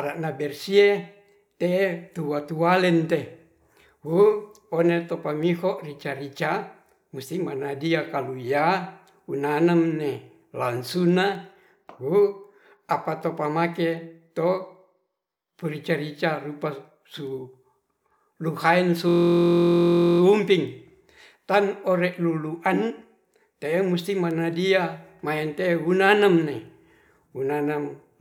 ara'na bersie te'e tua-tualen te oneto paminto rica-rica musti manadia kaluya nanamne wasumna apato pamake rica-rica rupa su ruhain sulumping tan ore ruruan te musti manadia maemte hunanam'ne nanam